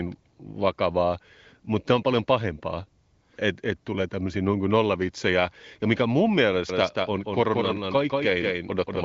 niin vakavaa mutta tämä on paljon pahempaa. Että et tulee tämmöisiä niin nollavitsejä. Ja mikä mun mielestä on koronan kaikkein odottamattomin